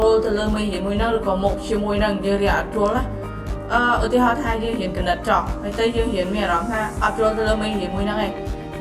ូលទៅលើមេរៀនមួយហ្នឹងឬក៏មុខជាមួយហ្នឹងយើងរៀនអត់ចូលណាអឺឧទាហរណ៍ថាយើងរៀនកណិតចប់ហើយទៅយើងរៀនមានអារម្មណ៍ថាអត់ចូលទៅលើមេរៀនមួយហ្នឹងឯង